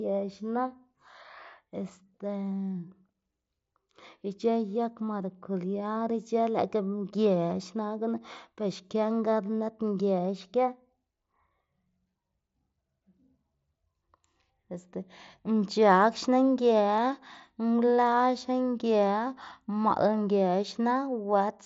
ngë xna este ic̲h̲ë yag maracuyar lëꞌkga ngë xna gunu gax xkë ngarnët ngë xkë. Este mc̲h̲ag xna ngë, nla xna ngë, maꞌl ngë xna, wëts